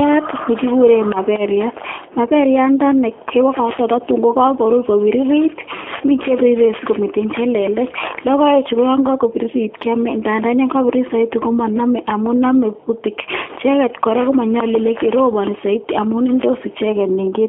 nekikuren maberiat, maberiandani kebokokto totun ko korur kobiririt, mii chebiriren sikomiten che lelach, lokoechu ko yoon kobiririt kemin, ndandan yoon kobiririt soiti komonome amun nome kutik, icheket kora komonyolu eleroboni soiti amun nundos icheket en ketit